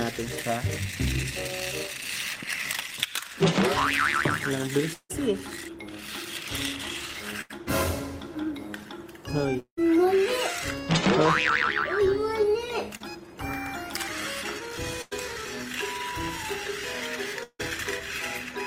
natin siya. Ang bilis kasi eh. Hoy. Oh.